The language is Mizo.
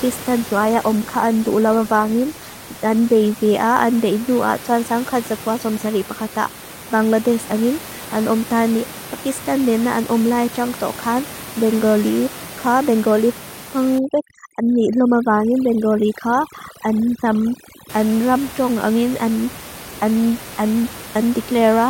Pakistan, Naya, Omkha an duulawavangin. Dan bay via, an bay nua. Tuan sangkat sekuas om sari pakatak Bangladesh angin. An om ta ni Pakistan nena. An om lai jang tokan Bengali ka. Bengali pangvek. An ni lumavangin Bengali ka. An tam, an ram chong angin. An, an, an, an, an declara.